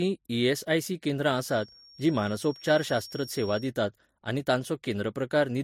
ESIC. केंद्रां आसात, जीं मानसोपचारशास्त्र सेवा दितात आनी तांचो केंद्र प्रकार